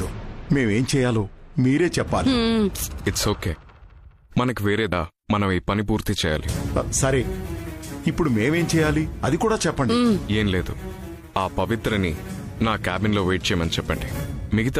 మేమేం చేయాలో మీరే చెప్పాలి ఇట్స్ ఓకే మనకు వేరే మనం ఈ పని పూర్తి చేయాలి సరే ఇప్పుడు మేమేం చేయాలి అది కూడా చెప్పండి ఏం లేదు ఆ పవిత్రని నా క్యాబిన్లో వెయిట్ చేయమని చెప్పండి మిగతా